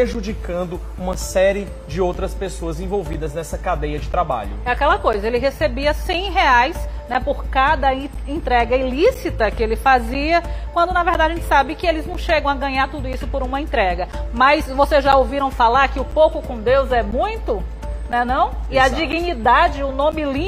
prejudicando uma série de outras pessoas envolvidas nessa cadeia de trabalho. É aquela coisa, ele recebia 100 reais né, por cada entrega ilícita que ele fazia, quando na verdade a gente sabe que eles não chegam a ganhar tudo isso por uma entrega. Mas vocês já ouviram falar que o pouco com Deus é muito? Não é não? E Exato. a dignidade, o nome